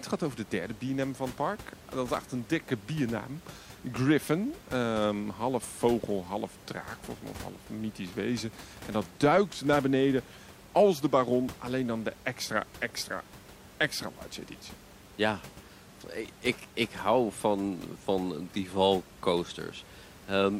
gehad over de derde biernaam van het park. Dat is echt een dikke biernaam. Griffin. Ehm, half vogel, half draak. Of half mythisch wezen. En dat duikt naar beneden als de baron. Alleen dan de extra, extra, extra large editie. Ja, ik, ik hou van, van die valcoasters. Ehm,